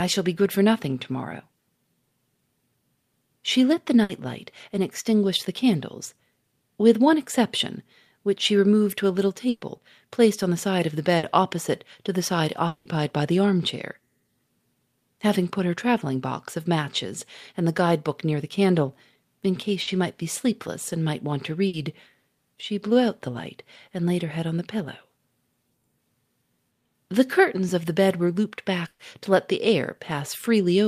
shall be good for nothing tomorrow. She lit the night light and extinguished the candles, with one exception, which she removed to a little table placed on the side of the bed opposite to the side occupied by the armchair. Having put her traveling box of matches and the guidebook near the candle, in case she might be sleepless and might want to read, she blew out the light and laid her head on the pillow. The curtains of the bed were looped back to let the air pass freely